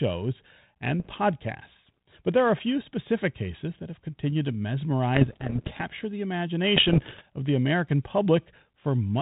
shows and podcasts. But there are a few specific cases that have continued to mesmerize and capture the imagination of the American public for much